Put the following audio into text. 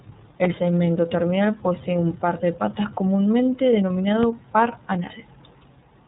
El segmento terminal posee un par de patas comúnmente denominado par anal.